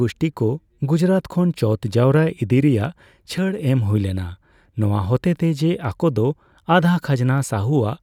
ᱜᱩᱥᱴᱤ ᱠᱚ ᱜᱩᱡᱨᱟᱴ ᱠᱷᱚᱱ ᱪᱳᱣᱛᱷ ᱡᱟᱣᱨᱟ ᱤᱫᱤᱭ ᱨᱮᱭᱟᱜ ᱪᱷᱟᱹᱲ ᱮᱢ ᱦᱩᱭᱞᱮᱱᱟ ᱱᱚᱣᱟ ᱦᱚᱛᱮᱛᱮ ᱡᱮ ᱟᱠᱚᱫᱚ ᱟᱫᱷᱟ ᱠᱷᱟᱡᱱᱟ ᱥᱟᱦᱩ ᱟᱜ